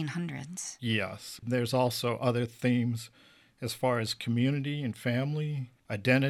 1800s. Yes. There's also other themes as far as community and family,